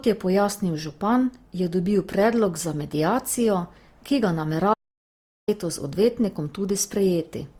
je pojasnil župan, je dobil predlog za mediacijo, ki ga namerava posvetu z odvetnikom tudi sprejeti.